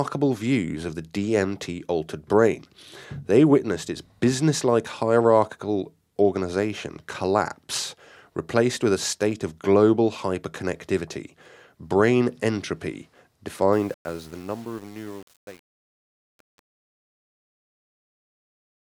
views of the DMT altered brain. They witnessed its businesslike hierarchical organization collapse, replaced with a state of global hyperconnectivity, brain entropy, defined as the number of neural states a given brain can access. And that